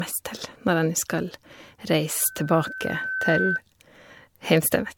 mest til når jeg nu skal reise tilbake til heimstedet